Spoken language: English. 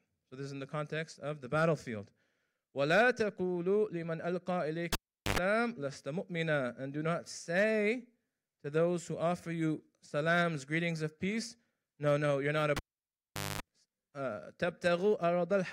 So this is in the context of the battlefield. ولا تقولوا لمن ألقى إليكم السلام لست مؤمنا and do not say to those who offer you salams, greetings of peace no, no, you're not a تبتغوا أرض